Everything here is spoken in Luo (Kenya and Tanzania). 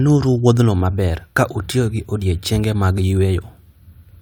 Chanuru wuodhno maber, ka utiyo gi odiechienge mag yweyo.